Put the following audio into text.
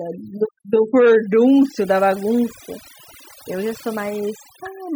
da- do, do furdúncio, da bagunça. Eu já sou mais, ai,